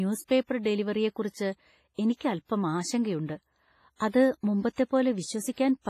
News paper ഡെലിവറിയെക്കുറിച്ച് എനിക്ക് അൽപ്പം ആശങ്കയുണ്ട്. അത് മുമ്പത്തെപ്പോലെ വിശ്വസിക്കാൻ